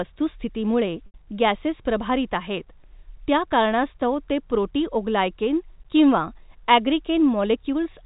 वस्तुस्थितीमुळे गॅसेस प्रभारित आहेत, त्या कारणास्तव ते प्रोटीओग्लायकेन किंवा ॲग्रीकेन मॉलेक्युल्स